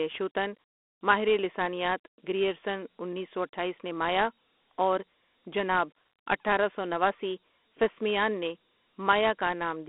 نے شوتن، ماہر لسانیات گریرسن انیس سو اٹھایس نے مایا اور جناب اٹھارہ سو نواسی فسمیان نے مایا کا نام